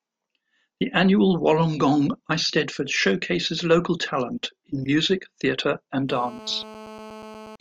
The annual Wollongong Eisteddfod showcases local talent in music, theatre and dance.